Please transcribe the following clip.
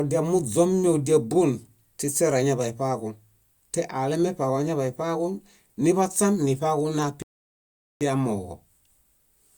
odiamuźomi ódiabon, śiśero añaḃaniṗaaġun tealemeṗaaġu añaḃaniṗaaġun niḃaśam, niṗaaġun napiamooġo.